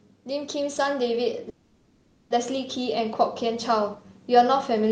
Lim Kim San David Leslie Kee and Kwok Kian Chow you are not familiar with these names